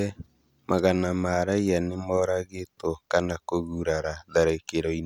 magana ma raiya nĩmoragĩtwo kana kũgurara tharĩkĩro-inĩ